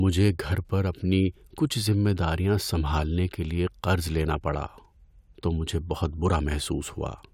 مجھے گھر پر اپنی کچھ ذمہ داریاں سنبھالنے کے لیے قرض لینا پڑا تو مجھے بہت برا محسوس ہوا۔